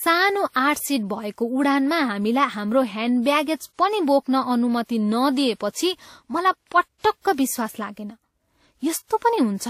सानो आठ सिट भएको उडानमा हामीलाई हाम्रो ह्यान्ड ब्यागेज पनि बोक्न अनुमति नदिएपछि मलाई पटक्क विश्वास लागेन। यस्तो पनि हुन्छ